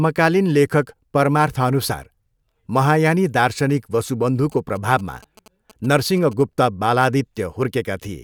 समकालीन लेखक परमार्थअनुसार महायानी दार्शनिक वसुबन्धुको प्रभावमा नरसिंहगुप्त बालादित्य हुर्केका थिए।